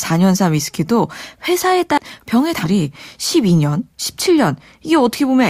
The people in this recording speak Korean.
24년산 위스키도 회사에 병에 담겨서 회사들이 12년, 17년 이게 어떻게 보면